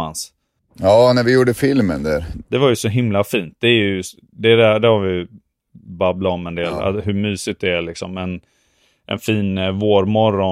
Ja, när vi gjorde filmen där. Det var ju så himla fint. Det är ju, det där, där har vi babblat om en del, ja. hur mysigt det är liksom. En, en fin eh, vårmorgon